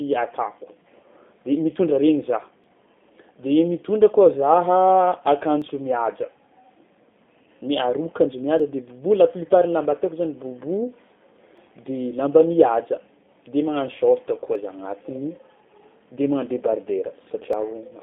atako de mitondra regny za, de mitondra koa zaha akanjo mihaja mi- aroa akanjo mihaja de bobo la plupart lamba tiàko zany bobo de lamba mihaja de magnano short koa za agnatiny de mangano debardera satria o